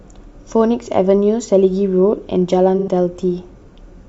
Phoenix Avenue Selegie Road and Jalan Teliti